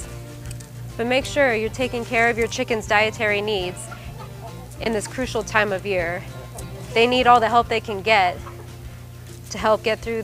But make sure you're taking care of your chicken's dietary needs in this crucial time of year. They need all the help they can get to help get through